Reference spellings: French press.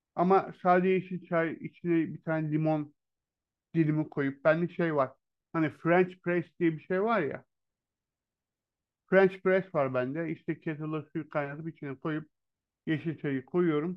ama sade yeşil çay içine bir tane limon dilimi koyup bende şey var. Hani French press diye bir şey var ya. French press var bende. İşte kettle'a suyu kaynatıp içine koyup yeşil çayı koyuyorum.